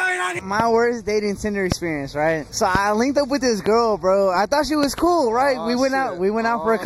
going on. My worst dating Tinder experience, right? So I linked up with this girl, bro. I thought she was cool, right? Oh, we went shit. out. We went oh. out for a oh.